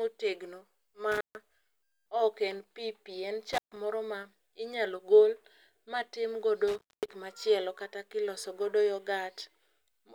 motegno ma ok en pii pii . En moro minyalo gol matim godo machielo kata gikoso godo yogat ,